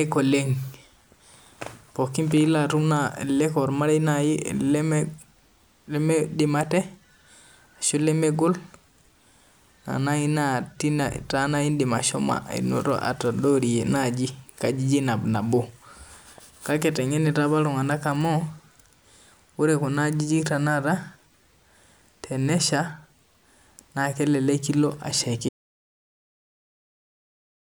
oleng pookin pilo atum naa ormarei limidim ate ashu lemegol tine naaji edim ashomo atadorie nkajijik nabonabo kake etengenita apa iltung'ana amu ore Kuna ajijik tanakata tenesha naa kelek kilo ashaiki